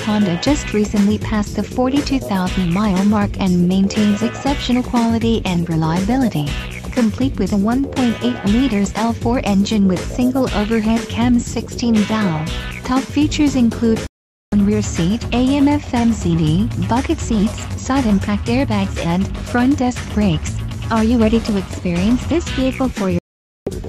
Honda just recently passed the 42,000 mile mark and maintains exceptional quality and reliability. Complete with a 1.8 liters L4 engine with single overhead cam 16 valve. Top features include fold-down rear seat, AM-FM CD, bucket seats, side impact airbags and front disc brakes. Are you ready to experience this vehicle for